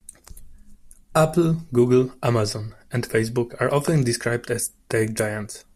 Apple, Google, Amazon and Facebook are often described as tech giants.